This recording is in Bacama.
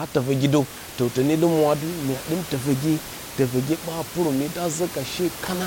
tofigi də tone dɨ mwa dɨ ta ɗɨm tofoge tofoge ɓa purə mye ta zo ka she kana